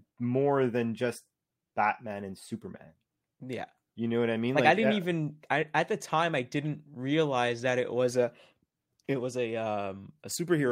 more than just Batman and Superman." Yeah, you know what I mean? Like, like I didn't that... even I, at the time I didn't realize that it was a it was a um a superhero